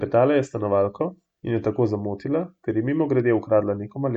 Poklepetala je s stanovalko in jo tako zamotila ter ji mimogrede ukradla neko